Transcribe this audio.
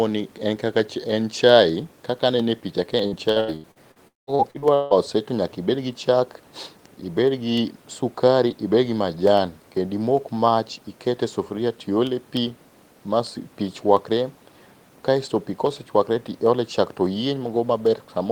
en kaka en chai kaka anene e picha ka en chai. Mokuongo ka idwa lose to nyaka ibed gi chak, ibed gi sukari ibed gi majan. Kendo imok mach tikete sufuria to iole pi ma pi chwakre kaeto pi sechuakore to iole chak to oyienygo maber, sama odhi